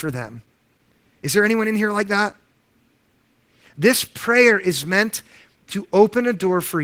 for them. Is there anyone in here like that? This prayer is meant to open a door for